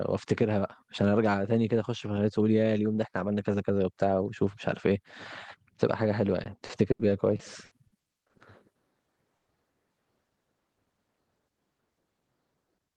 وافتكرها بقى عشان ارجع تاني كده اخش في الهيئات واقول يا اليوم ده احنا عملنا كذا كذا وبتاع وشوف مش عارف ايه تبقى حاجه حلوه يعني تفتكر بيها كويس